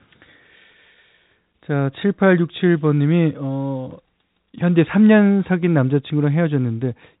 자, 7867번님이, 어, 현재 3년 사귄 남자친구랑 헤어졌는데